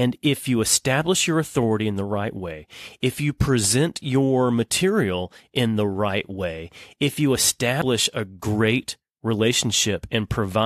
And if you establish your authority in the right way, if you present your material in the right way, if you establish a great relationship and provide